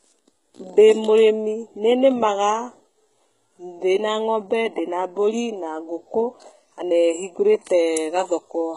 Ndĩ mũrĩmi, nĩnĩmaga ndĩ na ng'ombe, ndĩ na mbũri, na ngũkũ na nĩhingũrĩte gathoko